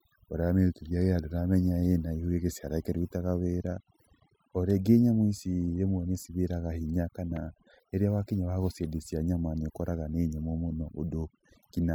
ũramĩrutithia wĩra ndũramenya ĩna ihu ĩgaciara ĩkĩrutaga wĩra. O rĩngĩ nyamũ ici rĩmwe nĩ cithiraga hinya kana rĩrĩa wakinya wa gũciendia cia nyama nĩ ũkoraga nĩ nyũmũ mũno ũndũ nginya